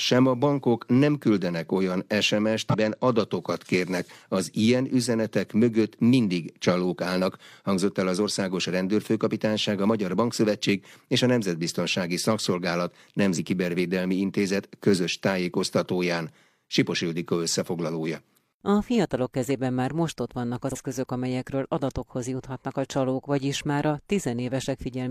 sem a bankok nem küldenek olyan SMS-t, amelyben adatokat kérnek. Az ilyen üzenetek mögött mindig csalók állnak, hangzott el az Országos Rendőrfőkapitányság, a Magyar Bankszövetség és a Nemzetbiztonsági Szakszolgálat Nemzeti Kibervédelmi Intézet közös tájékoztatóján. Sipos Ildika összefoglalója. A fiatalok kezében már most ott vannak azok eszközök, amelyekről adatokhoz juthatnak a csalók, vagyis már a tizenévesek figyelmét